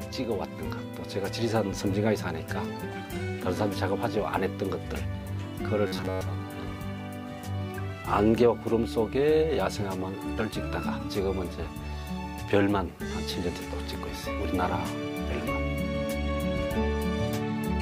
찍어왔던 것또 제가 지리산 섬진강에 사니까 다른 사람 작업하지 안 했던 것들 그거를 찾아서 어, 안개와 구름 속에 야생화만떨 찍다가 지금은 이제 별만 한 7년째 또 찍고 있어요. 우리나라 별만.